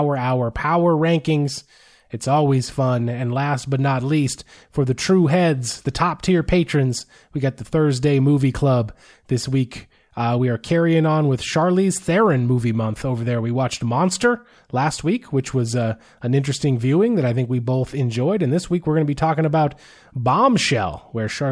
Hour Power Rankings. It's always fun. And last but not least, for the true heads, the top tier patrons, we got the Thursday Movie Club this week. Uh, we are carrying on with Charlize Theron movie month over there. We watched Monster, last week, which was uh, an interesting viewing that I think we both enjoyed. And this week we're going to be talking about Bombshell, where